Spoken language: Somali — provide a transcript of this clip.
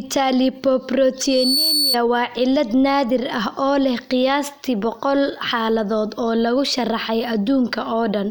Abetalipoproteinemia waa cillad naadir ah oo leh qiyaastii boqol xaaladood oo lagu sharraxay adduunka oo dhan.